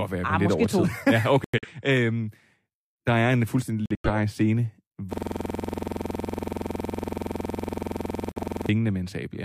godt være, at ah, lidt over tid. Ja, okay. Øhm, der er en fuldstændig legendarisk scene, hvor svingende med en sabel. Ja.